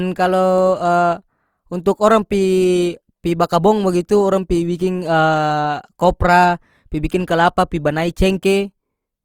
kalo untuk orang pi- pi bakabong bagitu orang pi biking kopra pi bikin kalapa pi banai cengke